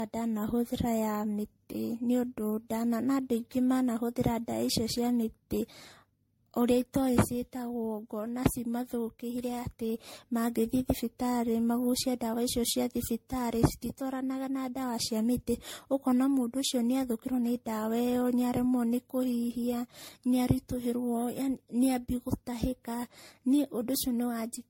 ndanahũthĩra ya mĩtĩ. Nĩ ũndũ ndanona andũ aingĩ manahũthĩra ndawa icio cia mĩtĩ, ũrĩa itoĩ ciĩtagwo, ngona cimathũkĩire atĩ mangĩthi thibitarĩ magucie ndawa icio cia thibitarĩ, cititwaranaga na ndawa cia mĩtĩ, ũkona mũndũ ũcio nĩ athũkĩrwo nĩ ndawa ĩyo, nĩ aremwo nĩ kũhihia, nĩ aritũhĩrwo yaani nĩ ambi gũtahĩka. Niĩ ũndũ ũcio nĩ wanjĩkĩrire